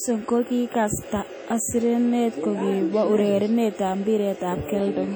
Kikistakan askarindet kingkobar urerenindet ab mbiret ab keldo.